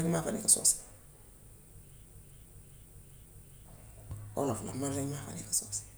rekk maa fa nekk soose. Olof la man rekk maa fa nekk soose.